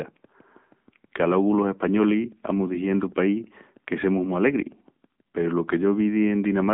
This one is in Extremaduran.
Qu'alogu los españolis amus dixendu paí que semus mu alegris peru lo que yo vidi en